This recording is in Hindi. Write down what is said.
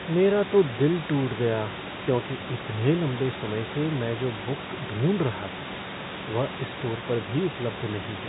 मेरा तो दिल टूट गया क्योंकि इतने लंबे समय से मैं जो बुक ढूंढ रहा था वह इस स्टोर पर भी उपलब्ध नहीं